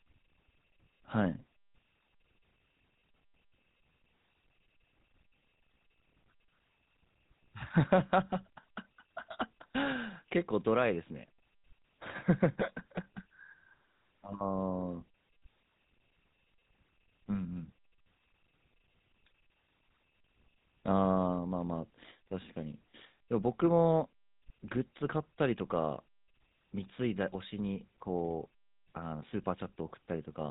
はい。結構ドライですね。ああ、うんうん。ああ、まあまあ、確かに。でも僕もグッズ買ったりとか、貢いだ推しに、こう、あのスーパーチャット送ったりとか